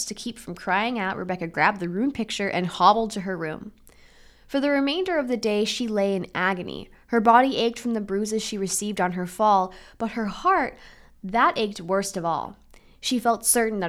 to keep from crying out, Rebecca grabbed the ruined picture and hobbled to her room. For the remainder of the day, she lay in agony. Her body ached from the bruises she received on her fall, but her heart, that ached worst of all. She felt certain that